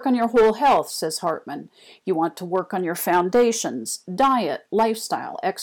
on your whole health, says Hartman. You want to work on your foundations, diet, lifestyle,